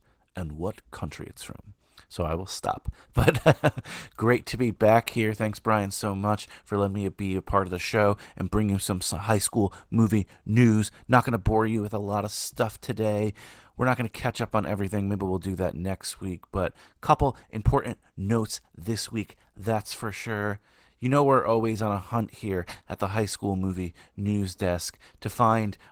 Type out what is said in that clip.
and what country it's from. So I will stop. But great to be back here. Thanks, Brian, so much for letting me be a part of the show and bring you some high school movie news. Not going to bore you with a lot of stuff today. We're not going to catch up on everything. Maybe we'll do that next week. But couple important notes this week, that's for sure. You know, we're always on a hunt here at the high school movie news desk to find